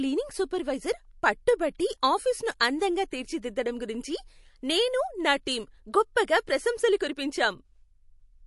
Cleaning supervisor పట్టుబట్టి ఆఫీసును అందంగా తీర్చిదిద్దడం గురించి, నేను, నా టీం గొప్పగా ప్రశంసలు కురిపించాం.